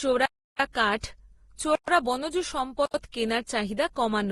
চোরা কাঠ, চোরা বনজ সম্পদ কেনার চাহিদা কমানো